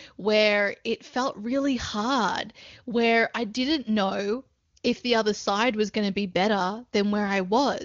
where it felt really hard, where I didn't know if the other side was going to be better than where I was.